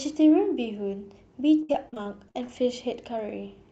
Vegetarian Bee Hoon Bee Tai Mak and Fish Head Curry